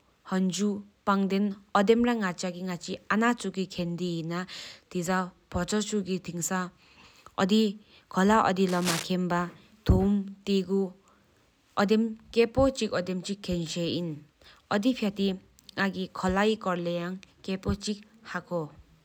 ཨོ་དེ་རའི་ང་གི་ཁོ་ལ་གི་སྐོ་ལ་གྱིས་སྐེ་ཕོ་ཆི་ཧ་ཁོའིས།